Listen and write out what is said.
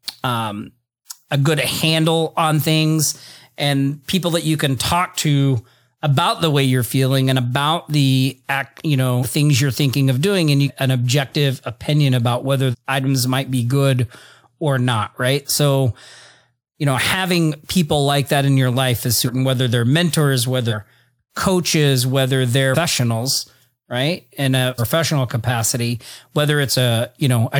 um, a good handle on things and people that you can talk to about the way you're feeling and about the act, you know, things you're thinking of doing. And you an objective opinion about whether items might be good or not. Right. So, you know, having people like that in your life is super important, whether they're mentors, whether they're coaches, whether they're professionals right in a professional capacity whether it's a you know a